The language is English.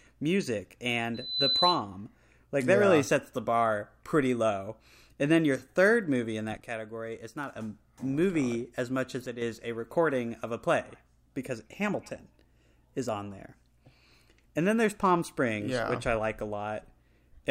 Music and The Prom. Like that yeah. really sets the bar pretty low. And then your third movie in that category is not a movie as much as it is a recording of a play because Hamilton is on there. And then there's Palm Springs, yeah. which I like a lot. And